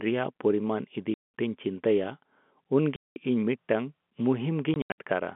ᱨᱮᱭᱟᱜ ᱯᱚᱨᱤᱢᱟᱱ ᱤᱫᱤ ᱠᱟᱛᱮᱧ ᱪᱤᱱᱛᱟᱹᱭᱟ ᱩᱱᱜᱮ ᱤᱧ ᱢᱤᱫᱴᱟᱝ ᱢᱩᱦᱤᱢ ᱜᱮᱧ ᱟᱴᱠᱟᱨᱟ